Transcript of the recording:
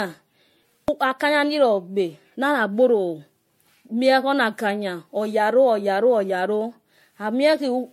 akanya nilo gba nayo gbelo oyalo anua